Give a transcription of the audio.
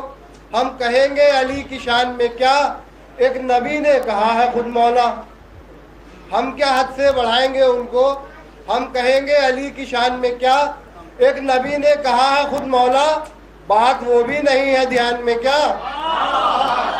हम कहेंगे अली की शान में क्या एक नबी ने कहा है खुद मौला हम क्या हद से बढ़ाएंगे उनको हम कहेंगे अली की शान में क्या एक नबी ने कहा है खुद मौला बात वो भी नहीं है ध्यान में क्या